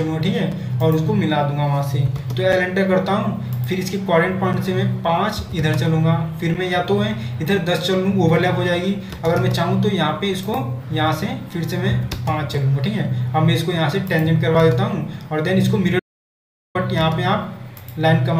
चलूँगा ठीक है और उसको मिला दूंगा वहाँ से तो एल एंटर करता हूँ फिर इसके कॉर्डेंट पॉइंट से मैं पाँच इधर चलूँगा फिर मैं या तो मैं इधर दस चल लूँ ओवरलैप हो जाएगी अगर मैं चाहूँ तो यहाँ पे इसको यहाँ से फिर से मैं पाँच चलूँगा ठीक है अब मैं इसको यहाँ से टेंजेंट करवा देता हूँ और देन इसको मिरर बट यहाँ पे आप लाइन